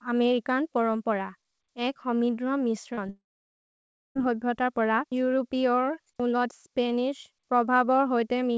अमेरिकन् परम्पर। एक् होमिद्रोन् मिस्रोन्। होद्भत पर एउरोपिओर्, मुलोद् स्पनिश्, प्रभबर् होएते